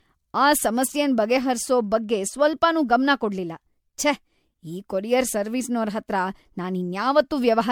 ಆ ಸಮಸ್ಯೆನ್‌ ಬಗೆಹರ್ಸೋ ಬಗ್ಗೆ ಸ್ವಲ್ಪನೂ ಗಮ್ನ ಕೊಡ್ಲಿಲ್ಲಲ.. ಛೇ, ಈ ಕೊರಿಯರ್‌ ಸರ್ವಿಸ್ನೋರ್ಹತ್ರ ನಾನಿನ್ಯಾವತ್ತೂ ವ್ಯವಹಾರ